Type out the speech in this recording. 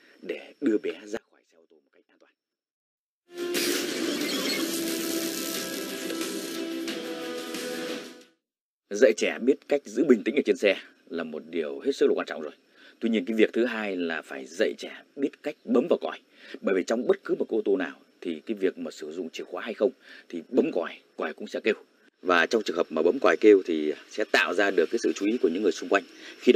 để đưa bé ra khỏi xe ô tô một cách an toàn dạy trẻ biết cách giữ bình tĩnh ở trên xe là một điều hết sức là quan trọng rồi tuy nhiên cái việc thứ hai là phải dạy trẻ biết cách bấm vào còi bởi vì trong bất cứ một ô tô nào thì cái việc mà sử dụng chìa khóa hay không thì bấm còi còi cũng sẽ kêu và trong trường hợp mà bấm còi kêu thì sẽ tạo ra được cái sự chú ý của những người xung quanh khi